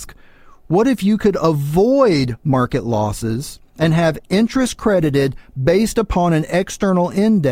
what if you could avoid market losses and have interest credited based upon an external index